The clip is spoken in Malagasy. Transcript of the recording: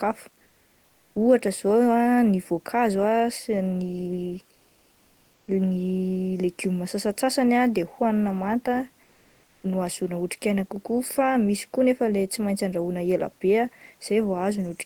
sakafo, ohatra izao ah ny voankazo sy ny, sy ny legioma sasatsany ah de hoanina manta no ahazoana otrikaina kokoa fa misy koa nefa le tsy maintsy andrahoana ela be izay vao azo ny